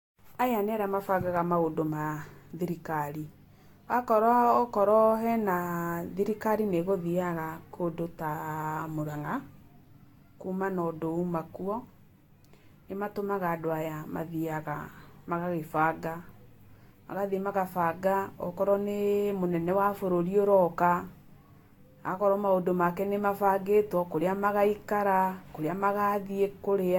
Aya nĩ arĩa mabangaga maũndũ mathirikari. Akorwo okorwo hena, thirikari nĩ ĩgũthiaga kũndũ taMũrang'a, kuuna na ũndũ uma kuo, nĩmatũmaga andũ aya mathiaga magagĩbanga, okorwo nĩ mũnene wa bũrũri ũroka, agakora maũndũ make nĩ mabangĩtwo, kũrĩa magaikara, kũrĩa magathiĩ kũrĩa,